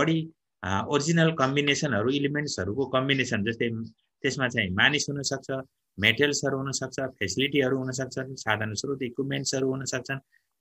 बढी original कम्बिनेसनहरू इलिमेन्ट्सहरूको combination जस्तै त्यसमा चाहिँ मानिस हुनसक्छ मेटेरियल्सहरू हुनसक्छ फेसिलिटीहरू हुनसक्छन् साधन स्रोत इक्विपमेन्ट्सहरू हुनसक्छन्